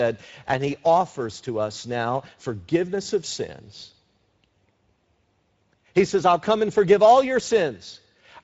and he offers to us now forgiveness of sins. He says, I'll come and forgive all your sins.